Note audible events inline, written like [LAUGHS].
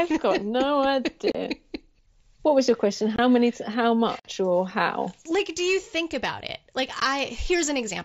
got no [LAUGHS] idea what was your question how many t- how much or how like do you think about it like i here's an example